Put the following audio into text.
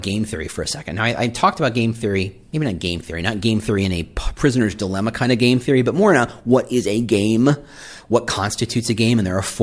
game theory for a second. Now, I, I, talked about game theory, maybe not game theory, not game theory in a prisoner's dilemma kind of game theory, but more now what is a game, what constitutes a game, and there are